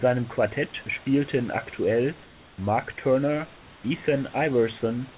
seinem Quartett spielten aktuell Mark Turner, Ethan Iverson